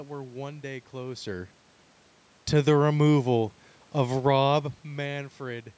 we're one day closer to the removal of Rob Manfred